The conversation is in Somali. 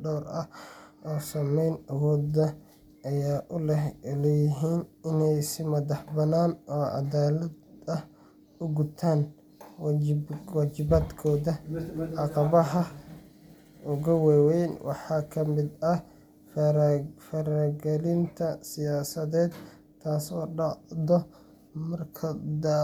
badan, inaay si cadalad ugutaan wajibaatka, waxaa kamid ah fara galinta siyasada,